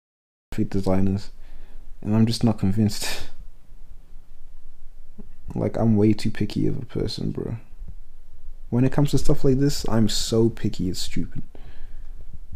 graphic designers and I'm just not convinced. Like I'm way too picky of a person, bro. When it comes to stuff like this, I'm so picky it's stupid.